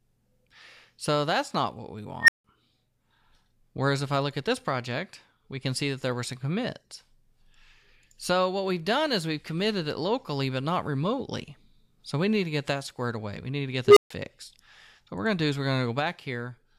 So that's not what we want. Whereas if I look at this project, we can see that there were some commits. So what we've done is we've committed it locally, but not remotely. So we need to get that squared away. We need to get fixed. So what we're going to do is we're going to go back here